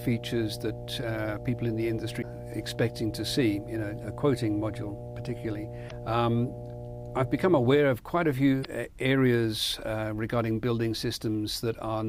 features that uh, people in the industry expecting to see in a, a quoting module, particularly. Um, I've become aware of quite a few uh, areas uh, regarding building systems that are